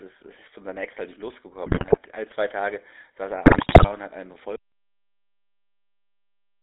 ist, es ist von seiner Ex halt nicht losgekommen und hat alle zwei Tage saß er abends da und hat einen voll